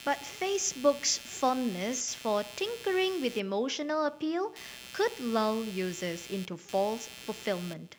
but Facebook's fondness for tinkering with emotional appeal could lull users into false fulfilment